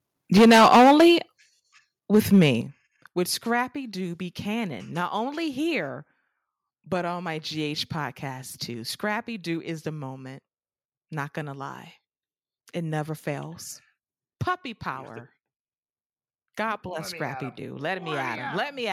You know, only with me with Scrappy Doo canon. not only here, but on my GH podcast too. Scrappy Doo is the moment. Not gonna lie, it never fails. Puppy power. God bless Scrappy Doo. Let me at him. Let me